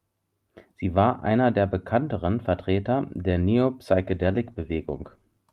Sie war einer der bekannteren Vertreter der Neo-Psychedelic-Bewegung.